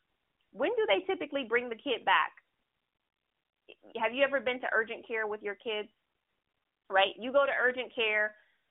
when do they typically bring the kid back? have you ever been to urgent care with your kids? Right? You go to urgent care,